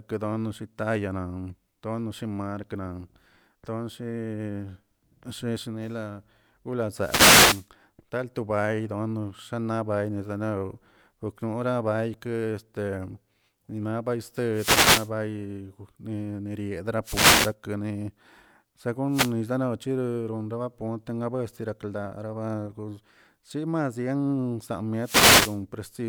ladrekono shikatay tono shi mark nan ton shil toshi shnila chzakan tal tubay wano xanaba nezanaw nanora baykə este naꞌ bay sted na' bay neriedra pontrakabida segunmi nano cheguiw loba punt deuna vez atoldaa ralaba simas zien nasia metieron presis